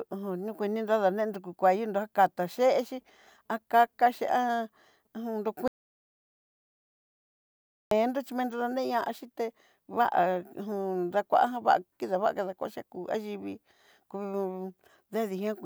na kuii nana nendó, kuka yundó kata ye'exí, kaxí mendó xhí mendó neñaxhite vaa j dakua vaa, kidakua kadakuche kú anyivii kuuu dadi na